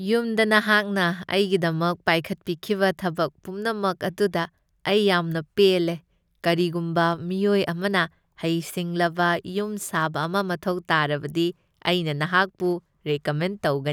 ꯌꯨꯝꯗ ꯅꯍꯥꯛꯅ ꯑꯩꯒꯤꯗꯃꯛ ꯄꯥꯏꯈꯠꯄꯤꯈꯤꯕ ꯊꯕꯛ ꯄꯨꯝꯅꯃꯛ ꯑꯗꯨꯗ ꯑꯩ ꯌꯥꯝꯅ ꯄꯦꯜꯂꯦ꯫ ꯀꯔꯤꯒꯨꯝꯕ ꯃꯤꯑꯣꯏ ꯑꯃꯅ ꯍꯩꯁꯤꯡꯂꯕ ꯌꯨꯝꯁꯥꯕ ꯑꯃ ꯃꯊꯧ ꯇꯥꯔꯕꯗꯤ, ꯑꯩꯅ ꯅꯍꯥꯛꯄꯨ ꯔꯦꯀꯃꯦꯟ ꯇꯧꯒꯅꯤ꯫